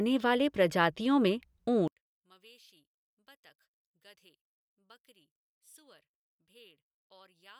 आने वाली प्रजातियों में ऊँट, मवेशी, बत्तखे, गधे, बकरी, सूअर, भेड़ और याक